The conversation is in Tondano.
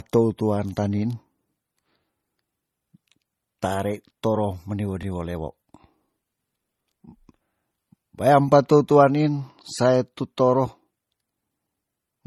patou tuan tanin tarek toro meniwo niwo lewo peam patou touan niin saye tu toro